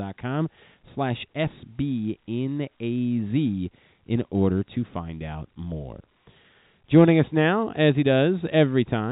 fanduel.com slash SBNAZ in order to find out more. Joining us now, as he does every time